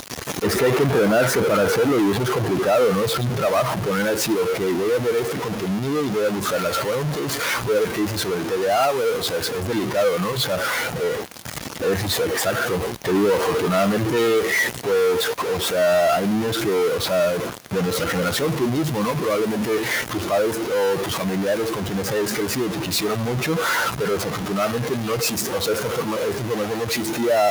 Es que hay que entrenarse para hacerlo y eso es complicado, ¿no? Es un trabajo poner a decir, ok, voy a ver este contenido y voy a buscar las fuentes, voy a ver qué dice sobre el TDA, voy a ver", o sea, es, es delicado, ¿no? O sea, eh, eso es exacto. Te digo, afortunadamente, pues, o sea, hay niños que, o sea, de nuestra generación, tú mismo, ¿no? Probablemente tus padres o tus familiares con quienes hayas crecido te quisieron mucho, pero desafortunadamente no existe, o sea, esta forma, esta información no existía